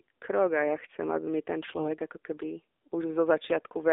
krok a ja chcem, aby mi ten človek ako keby už zo začiatku